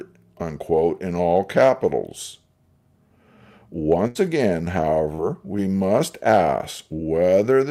unquote, in all capitals. Once again, however, we must ask whether the